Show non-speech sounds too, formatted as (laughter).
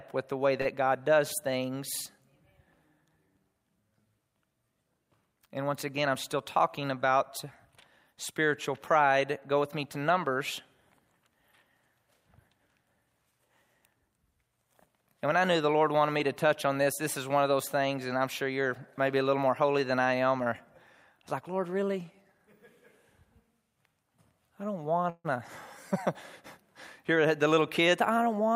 with the way that God does things. And once again, I'm still talking about spiritual pride. Go with me to Numbers And when I knew the Lord wanted me to touch on this, this is one of those things, and I'm sure you're maybe a little more holy than I am, or I was like, Lord, really? I don't wanna. (laughs) You're the little kids, I don't